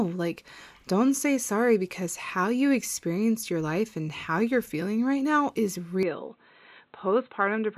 like don't say sorry because how you experienced your life and how you're feeling right now is real." postpartum